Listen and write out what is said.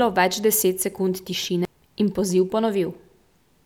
več deset sekund tišine, in poziv ponovil.